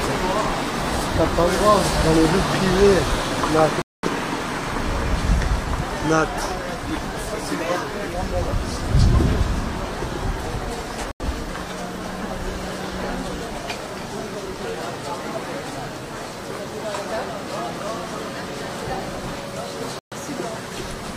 not